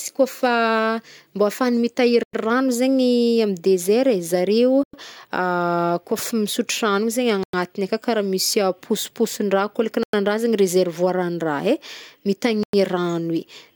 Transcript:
kôfa- mbô hfany mitahir rano zegny am dezèr e, zareo kôf msotro rano zey agnaty aka karah mis aposiposin-draha koa leky nandraha zegny rezervoaran-draha e, mitaigny rano i.